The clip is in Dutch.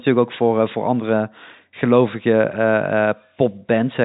natuurlijk ook voor, eh, voor andere gelovige eh, popbands,